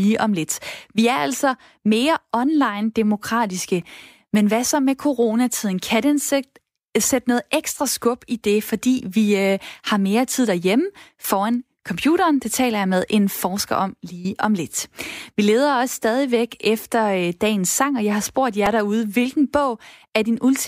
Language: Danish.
lige om lidt. Vi er altså mere online demokratiske, men hvad så med coronatiden? Kan den sætte noget ekstra skub i det, fordi vi øh, har mere tid derhjemme foran computeren. Det taler jeg med en forsker om lige om lidt. Vi leder også stadigvæk efter øh, dagens sang, og jeg har spurgt jer derude, hvilken bog er din